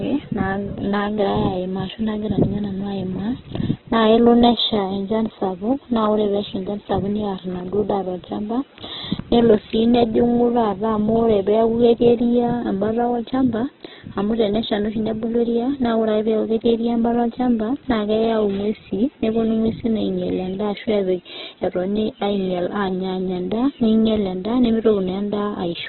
nagirai ayimaa ashu nagira nanu ayimaa naa kelo nyesha enchan sapuk naa ore pee esha enchan sapuk neer enaduo daa tolchamba nelo nejinguu taata amu ore peeku ketii eria ebata olchamba amu teneshaa naa oshi neeku ketii eria naa ore ake pebulu eria ebata olchamba naa keyawu eng'usi nepuonu endaa ninyial endaa anyanya nimitoki naa endaa aishoo